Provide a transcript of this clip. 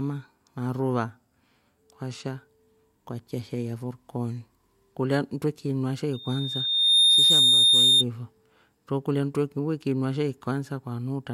maruva kwasha kwaichya shai yafo rikoni. kulya twekiinywa shai kwansa shisha waswahili fo twekolya twe- wekiinywa shai kwansa kwanuutra